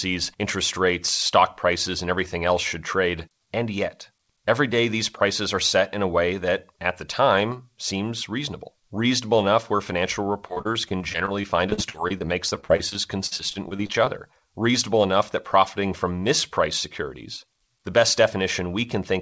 interest rates, stock prices, and everything else should trade. And yet, every day these prices are set in a way that, at the time, seems reasonable reasonable enough where financial reporters can generally find a story that makes the prices consistent with each other reasonable enough that profiting from mispriced securities, the best definition we can think